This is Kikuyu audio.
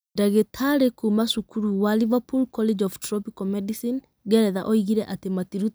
Ndagĩtarĩ kuuma cukuru wa Liverpool College of Tropical Medicine, Ngeretha oigire atĩ matirutaga